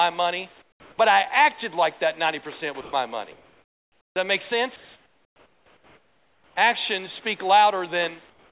my money, but I acted like that 90% was my money. Does that make sense? Actions speak louder than